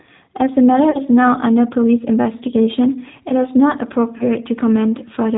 as the matter is now under police investigation it is not appropriate to comment further